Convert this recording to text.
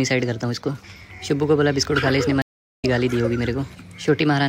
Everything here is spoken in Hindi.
साइड करता हूँ इसको शुभू को बोला बिस्कुट खा ले इसने मन गाली दी होगी मेरे को छोटी महारानी